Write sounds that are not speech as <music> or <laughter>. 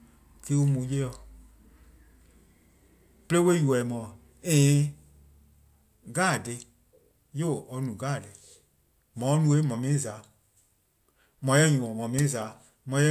eh-: an mu 'ye-:, 'de on 'ye-eh yubo :eh :mor een dhih 'jeh 'yu :daa or no deh 'jeh. :mor or no-eh bo-' :mor mu-eh za-'. :mor eh :nyne-yi-dih :mor mu-eh :za-', <hesitation> :mor